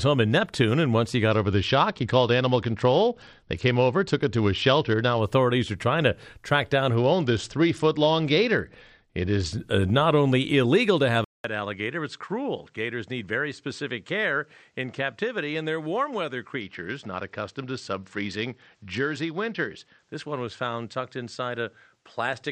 home in Neptune, and once he got over the shock, he called animal control. They came over, took it to a shelter. Now authorities are trying to track down who owned this three foot long gator. It is uh, not only illegal to have a pet alligator, it's cruel. Gators need very specific care in captivity, and they're warm weather creatures not accustomed to sub freezing Jersey winters. This one was found tucked inside a plastic